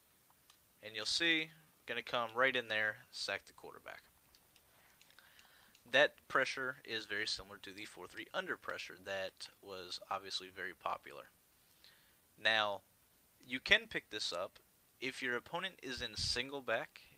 and you'll see, going to come right in there, sack the quarterback. That pressure is very similar to the 4-3 under pressure that was obviously very popular. Now, you can pick this up. If your opponent is in single back, you